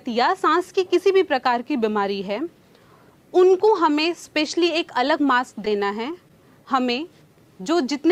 या सांस की किसी भी प्रकार की बीमारी है उनको हमें स्पेशली एक अलग मास्क देना है हमें जो जितने